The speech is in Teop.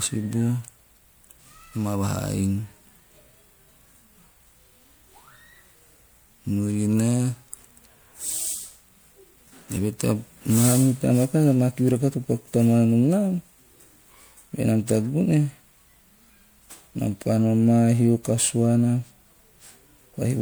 vasibu nomaa vaha inu murinae, evehe tea mamihu taem rakaha amaa kiu rakaha to paku nom naa, benam tagune, naa pa nomaa hio kasuana, vai